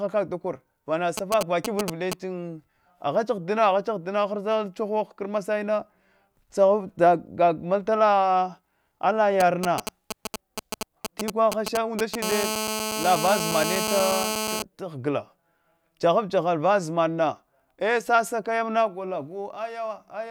kaka da kor vaghana safak va kivil vile aghach ahdina aghach ahidina har zada krmasaina tsahuf gagama ala yarna tikwa hasha unda shuide nava zmane ta ghgla jaha f jahave va zmana e sasa kai mna gol kata aya aya